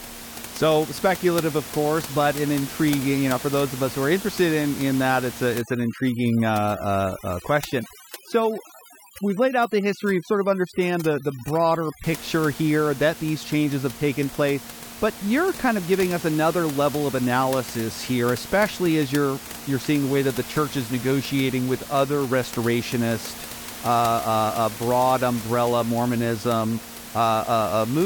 So speculative, of course, but an intriguing. You know, for those of us who are interested in in that, it's a it's an intriguing uh, uh, uh question. So we've laid out the history. We sort of understand the the broader picture here that these changes have taken place. But you're kind of giving us another level of analysis here, especially as you're you're seeing the way that the church is negotiating with other restorationist uh, uh, uh, broad umbrella Mormonism uh, uh,